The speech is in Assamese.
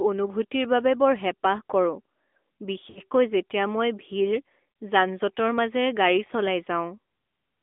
অনুভূতিৰ বাবে বৰ হেঁপাহ কৰোঁ বিশেষকৈ যেতিয়া মই ভিৰ যান জঁটৰ মাজেৰে গাড়ী চলাই যাওঁ।